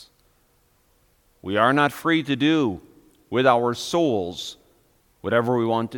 We are not free to do with our souls whatever we want to